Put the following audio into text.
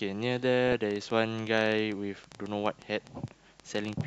K near there there's one guy with don't know what hat selling